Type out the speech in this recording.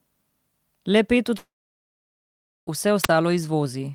Le pet vse ostalo izvozi.